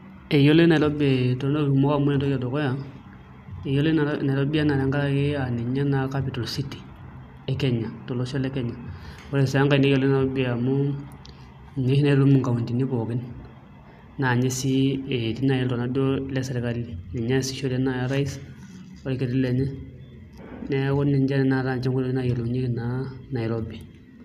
Eyioloi Nairobi toontokitin kumok amu ore entoki edukuya eyioloi Nairobi enaa tenkaraki aa ninye naa capital city tolosho le Kenya ore sii enkae neyioloi amu ninye oshi naitutum nkauntini pookin naa ninye sii etii naai iltung'anak duoo le sirkali, ninye eesishore naai orais orkiti lenye neeku ninche tanakata nche enkoitoi nayiolounyieki naa Nairobi.